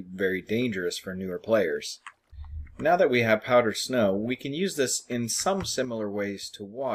very dangerous for newer players. Now that we have powdered snow, we can use this in some similar ways to water,